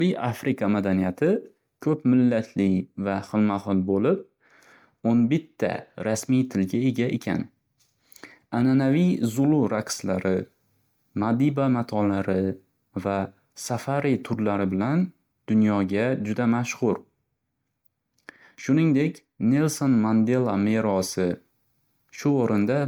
Afrika madaniyati ko'p millatli va xilma xil bo'lib, o'n bitta rasmiy tilga ega ekan. Ananaviy zulu raqslar, madiba matolari va safari turlari bilan dunyoga juda mashxur. Shuningdek, Nelson Mandella merosi shu o'rinda